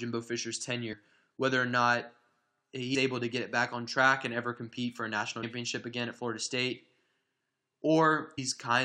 Jimbo Fisher's tenure, whether or not he's able to get it back on track and ever compete for a national championship again at Florida State, or he's kind